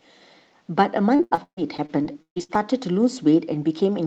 but a month after it happened she started to lose weight and became